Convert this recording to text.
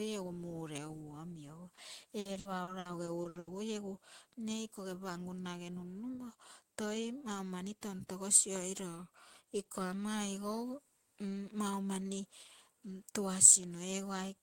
egu mureugu omi ogo ee luau ragu ee urorogui egu mne ikoge panguna age nunnumo toi mau mani tontogosi oiro iko amo aigou mau mani tuasino ego aike